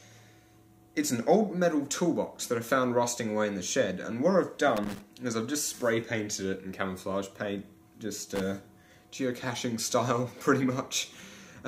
It's an old metal toolbox that I found rusting away in the shed, and what I've done is I've just spray painted it in camouflage paint, just uh, geocaching style, pretty much.